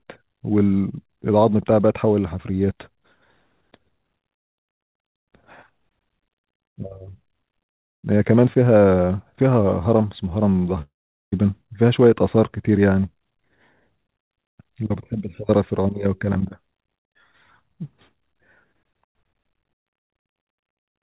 والعظم بتاعها بقى اتحول لحفريات هي كمان فيها فيها هرم اسمه هرم دهشور تقريبا فيها شوية آثار كتير يعني لو بتحب الحضارة الفرعونية والكلام ده